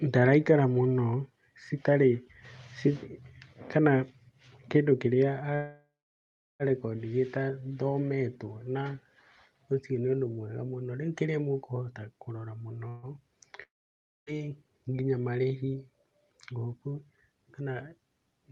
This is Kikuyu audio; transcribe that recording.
ndaraikara mũno citarĩ kana kĩndũ kĩrĩa a rekondi gĩtathometwo, na ũcio nĩ ũndũ mwega mũno. Rĩu kĩndũ kĩrĩa mũkũhota kũrora mũno nginya marĩhi. Ngũ hope kana